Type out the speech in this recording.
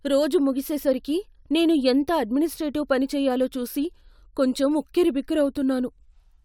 రోజు ముగిసేసరికి నేను ఎంత అడ్మినిస్ట్రేటివ్ పని చెయ్యాలో చూసి కొంచెం ఉక్కిరిబిక్కిరవుతున్నాను.